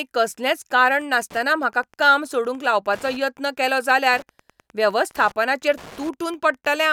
कसलेंच कारण नासतना म्हाका काम सोडूंक लावपाचो यत्न केलो जाल्यार वेवस्थापनाचेर तुटून पडटलें